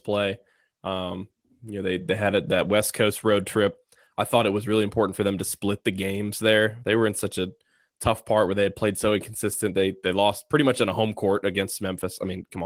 play, um, you know, they they had it, that West Coast road trip. I thought it was really important for them to split the games there. They were in such a tough part where they had played so inconsistent. They they lost pretty much on a home court against Memphis. I mean, come